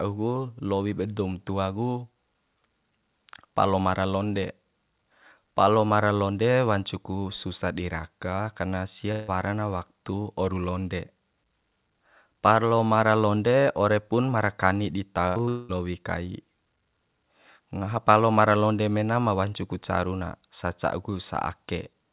ku lowi ba doum tua ku palomara londe palomara londe wancu ku susah di raka karna sia waran waktu oru londe palomara londe ore pun markani di tau di lowi kai ngaha palomara londe mena ma wancu ku caru na saca'u ku sa ake